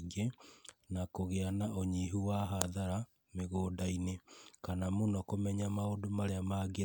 maingĩ na kũgĩa na ũnyihũ wa hathara mĩgũnda-inĩ, kana mũno kũmenya maũndũ marĩa mangĩrehe